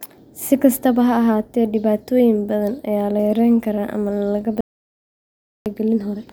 Si kastaba ha ahaatee, dhibaatooyin badan ayaa la yarayn karaa ama lagaga faragelin hore.